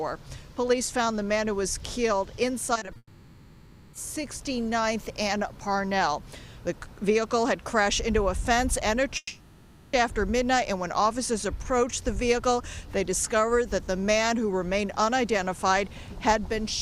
Police found the man who was killed inside a 69th and Parnell. The vehicle had crashed into a fence and a tree after midnight, and when officers approached the vehicle, they discovered that the man who remained unidentified had been